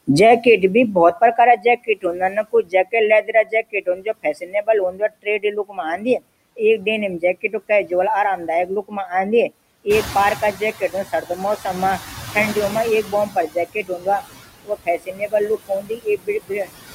जैकेट भी बहुत प्रकार कुछ जैकेट लैदर हूदन जू फैसेनेबल हूदी। एक जू डेनिम जैकेट कैजुअल लुक आरामदायक हूंदी। एक पारका जैकेट सर्द मौसम मा काम आंदी ।बोंफर जैकेट सर्द मौसम मा काम आंदी। फैशनेबल लुक हूंदी। एक